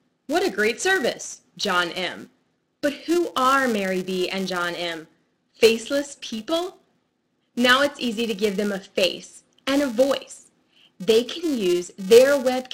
What a great service, John M. But who are Mary B and John M? Faceless people? Now it's easy to give them a face and a voice. They can use their